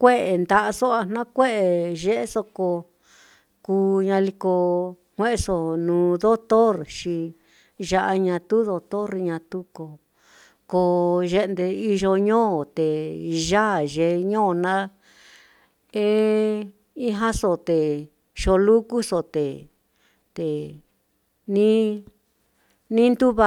jnakue'e nda'aso a jnakue'e ye'eso kuu kuu ñaliko jue'eso nuu doctor, xi ya'a ñatu doctor, ñatu ko ko ye'ndeso ño, te yāā ye ño naá eh ijñaso te xolukuso te, te ni ni nduva'a